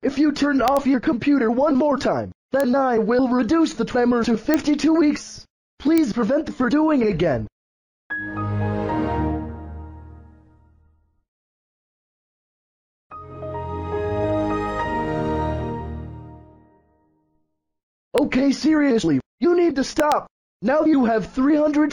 if you turn off your computer one more time, then I will reduce the timer to 52 weeks. Please prevent for doing it again. Okay seriously, you need to stop. Now you have 300